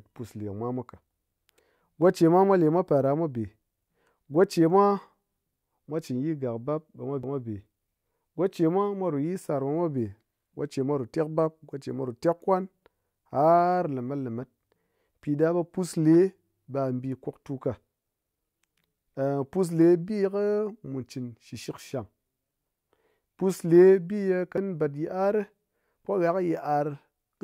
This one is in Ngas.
puslemwa mwa ka, gochemwa mwa limwa parɗa mwa ɓe, gochemwa mwa chin yii ga bap ɓe mwa be, gochemwa mwa chin yii sar ɓemwa be, gochemwa ru tekbap, goche mwa ru tekkwan, har lamat lamat, piɗa ɓe pusle mbi kwaktu ka, pusle bi ye mu chin shi shikshang. Pusle bi ye nen bat yit'ar ko ha kɨ yit'ar